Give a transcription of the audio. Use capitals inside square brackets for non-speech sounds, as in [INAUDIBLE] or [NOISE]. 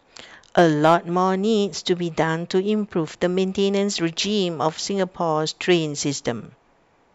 [NOISE] A lot more needs to be done to improve the maintenance regime of Singapore's train system